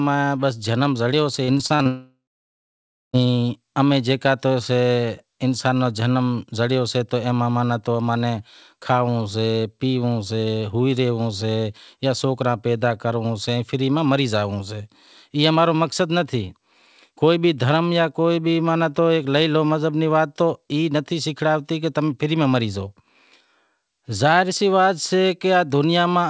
صرف زنم زڑیو سے انسان ائیں امیں جیکا تو سئے انسان رو جنم زڑیو سے تو اینا ماں مانیں کھائنڑو سے، پینئڑو سے، ہوئی رہنڑو سے اے سوکرا پیدا کرنڑا سے ان فری میں مری زانونڑو سے، ای امارو مقصد نہ تھی، کوئی بھی دھرم یا کوئی بھی مذہب لے لو تو ای نتھی سکھڑاتا کہ تم فری میں مری زائو، ظاہر سے وات کہ دنیا ماں